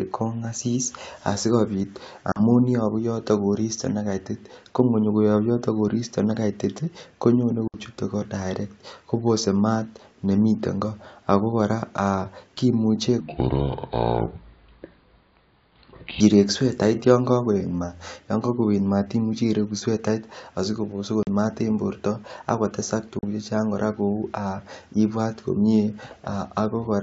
kong'asis asikopit amun yapu yotok koristo ne kaitit. Ko ngonyikoyap yotok koristo ne kaitit i, konyone kochute ko direct kopose maat nemiten ko. Ako kora kimuche kora kireek swetait yan kakoet maat. Yan kakoet maat imuchi ireku swetatit asikopos maat eng' porto ak kotesak tuguuk che chang' kora ko u ipwat komye akp kora